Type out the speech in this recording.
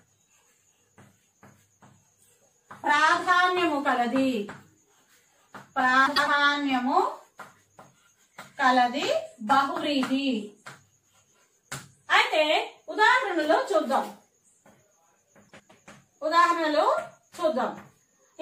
ప్రాధాన్యము కలది ప్రాధాన్యము కలది బహురీతి అయితే ఉదాహరణలో చూద్దాం ఉదాహరణలు చూద్దాం